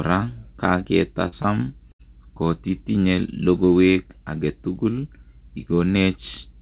kora kakatasam kotitinye logowek angetukul ikonech,